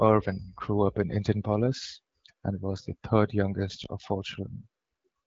Irwin grew up in Indianapolis and was the third youngest of four children.